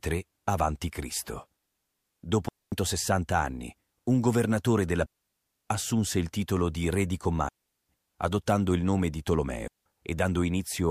a.C. Dopo 160 anni, un governatore della assunse il titolo di re di Commagene, adottando il nome di Tolomeo e dando inizio